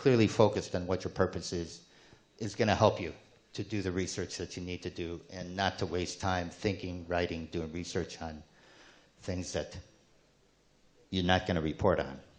clearly focused on what your purpose is is going to help you to do the research that you need to do and not to waste time thinking, writing, doing research on things that you're not going to report on.